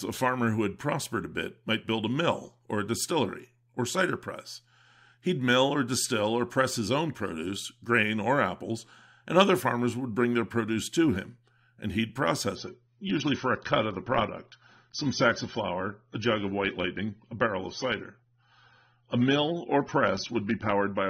a farmer who had prospered a bit might build a mill, or a distillery, or cider press. He'd mill or distill or press his own produce, grain or apples, and other farmers would bring their produce to him, and he'd process it, usually for a cut of the product some sacks of flour, a jug of white lightning, a barrel of cider. A mill or press would be powered by a